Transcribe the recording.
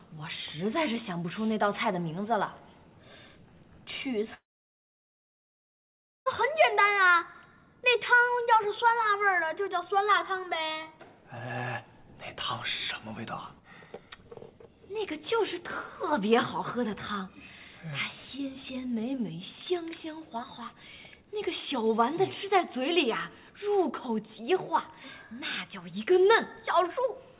我实在是想不出那道菜的名字了。取菜很简单啊。那汤要是酸辣味儿的，就叫酸辣汤呗。哎，那汤是什么味道啊？那个就是特别好喝的汤，它鲜鲜美美，香香滑滑，那个小丸子吃在嘴里啊，入口即化，那叫一个嫩。小叔，